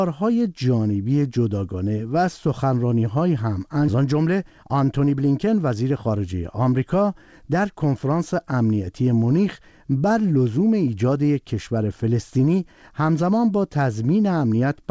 دیدارهای جانبی جداگانه و سخنرانیهایی هم انجام از آن جمله آنتونی بلینکن وزیر خارجه آمریکا در کنفرانس امنیتی مونیخ بر لزوم ایجاد یک کشور فلسطینی همزمان با تضمین امنیت